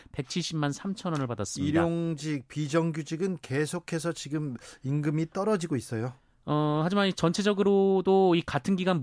170만 3천 원을 받았습니다. 일용직, 비정규직은 계속해서 지금 임금이 떨어지고 있어요. 어, 하지만 전체적으로도 이 같은 기간